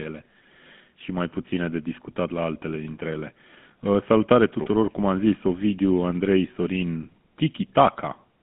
ele și mai puține de discutat la altele dintre ele. Uh, salutare tuturor, cum am zis, Ovidiu, Andrei, Sorin, Tiki Taka,